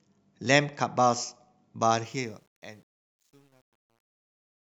Lamb Kebabs Bar hill and Samgeyopsal